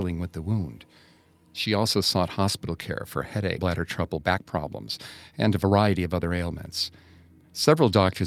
with the wound. She also sought hospital care for headaches, gallbladder trouble, back problems, and a variety of other ailments. Several doctors